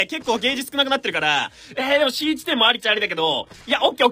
結構ゲージ少なくなってるから。えー、でも C 地点もありちゃありだけど、いや、オッケーオッ